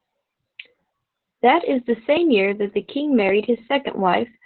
That is the same year that the king married his second wife